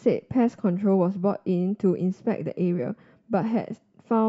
said pest control was brought in to inspect the area but has found